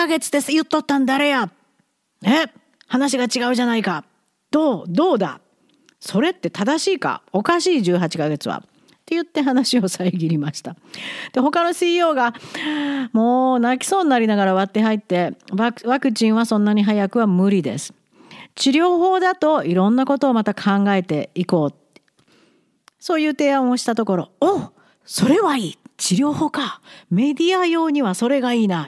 月です言っとったん誰やえ話が違うじゃないかどうどうだそれって正しいかおかしい18ヶ月は」って言って話を遮りましたで他の CEO がもう泣きそうになりながら割って入ってワクチンはそんなに早くは無理です治療法だといろんなことをまた考えていこうそういう提案をしたところ「おそれはいい治療法かメディア用にはそれがいいな